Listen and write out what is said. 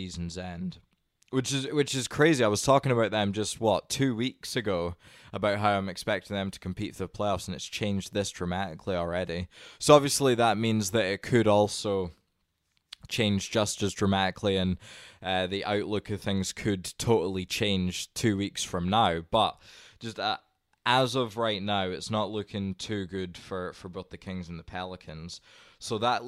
season's end. Which is which is crazy. I was talking about them just what two weeks ago about how I'm expecting them to compete for the playoffs, and it's changed this dramatically already. So obviously that means that it could also change just as dramatically and uh, the outlook of things could totally change two weeks from now. But just uh, as of right now, it's not looking too good for, for both the Kings and the Pelicans. So that